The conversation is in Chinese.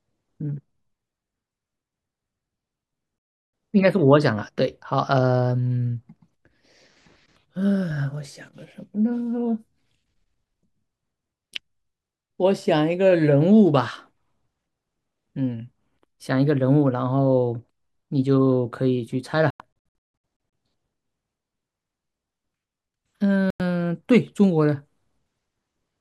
嗯，应该是我讲了，对，好，嗯、嗯啊我想个什么呢？我想一个人物吧，嗯，想一个人物，然后你就可以去猜了。嗯，对，中国的